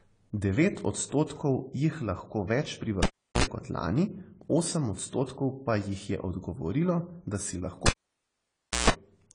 Devet odstotkov jih lahko več privarčuje kot lani, osem odstotkov pa jih je odgovorilo, da si lahko